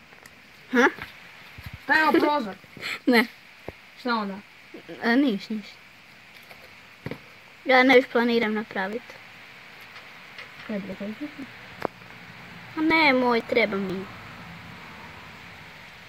Ha? Šta je ovo prozor? ne. Šta onda? E, niš, niš. Ja ne još planiram napraviti. Kaj A ne, moj, treba mi.